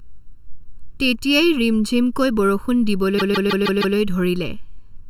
তেতিয়াই ৰিমঝিমকৈ বৰষুণ দিবলৈ ধৰিলে।